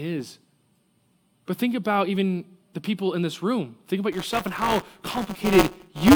is. But think about even the people in this room. Think about yourself and how complicated you